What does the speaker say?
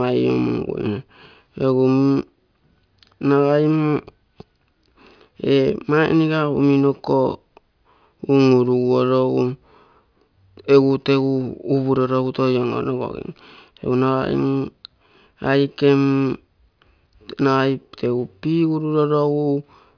waleimwayumunu nowaimu mainyiga minoko, umurogalu ughuteghu uvulolo wakoitamanuvoi, aitemu naite upighololou,